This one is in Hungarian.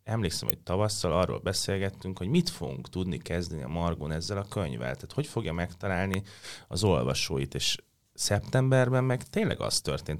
emlékszem, hogy tavasszal arról beszélgettünk, hogy mit fogunk tudni kezdeni a Margon ezzel a könyvvel, tehát hogy fogja megtalálni az olvasóit, és szeptemberben meg tényleg az történt,